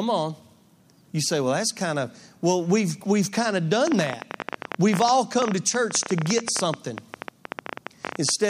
on. You say, well, that's kind of, well, we've, we've kind of done that. We've all come to church to get something instead